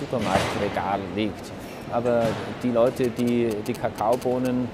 Supermarktregal liegt. Aber die Leute, die die Kakaobohnen